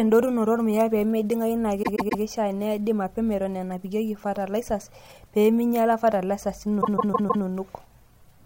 endotunoto oormuyan pee meiding'ayu, naa keishaa needi mapema Eton eenapikieki fatalaisas pee minyilaa fatalaisas inonok.